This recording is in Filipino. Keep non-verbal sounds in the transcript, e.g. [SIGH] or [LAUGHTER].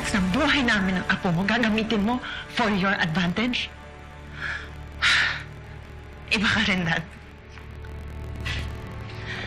ng buhay namin ng apo mo, gagamitin mo for your advantage? [SIGHS] Iba ka rin, Dad.